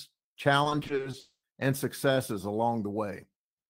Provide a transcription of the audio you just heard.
challenges, and successes along the way.